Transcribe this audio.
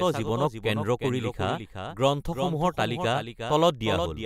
পেচাগত জীৱনক কেন্দ্ৰ কৰি লিখা গ্ৰন্থসমূহৰ তালিকা তলত দিয়া